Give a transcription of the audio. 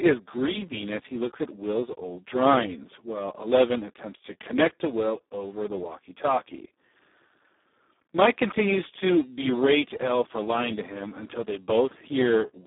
is grieving as he looks at Will's old drawings, while 11 attempts to connect to Will over the walkie talkie. Mike continues to berate El for lying to him until they both hear